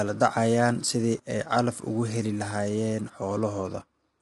daalaa dhacayaan sidii ay calaf uga heli lahaayeen xoolahooda.